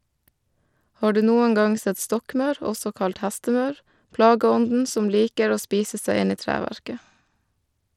Har du noen gang sett stokkmaur, også kalt hestemaur, plageånden som liker å spise seg inn i treverket?